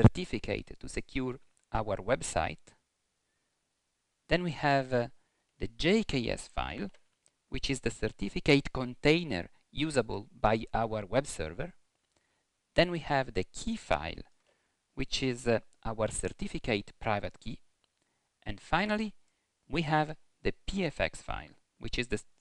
certificate to secure our website then we have uh, the JKS file, which is the certificate container usable by our web server. Then we have the key file, which is uh, our certificate private key. And finally, we have the PFX file, which is the